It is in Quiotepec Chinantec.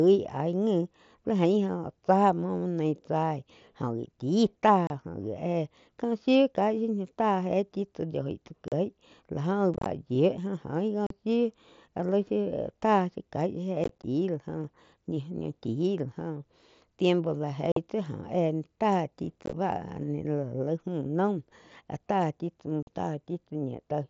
loi laig óh tsa muo ni tzai joh wi chí táh óh gi éh có shiu caih shiu ñiu táh éh chíh tsá yoi tsá kieg la jó gi bá yiu joh oigi kó shiu áh laig shiu táh zá caíh éh chí la joh ñiu-ñiu chi la joh, tiempo la jei tsi oh éh ni tá chí tsá báh ni la laig mü noh áh tá chi tsá múh, tá chi tsá ñiuh toi